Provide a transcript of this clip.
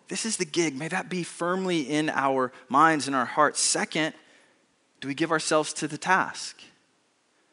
this is the gig. May that be firmly in our minds and our hearts. Second, do we give ourselves to the task?